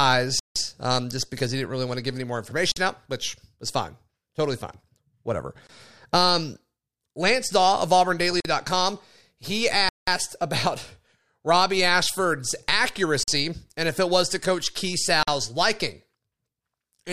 guys um, just because he didn't really want to give any more information out, which was fine. Totally fine. Whatever. Um, Lance Daw of AuburnDaily.com, he asked about Robby Ashford's accuracy and if it was to Coach Kiesau's liking. And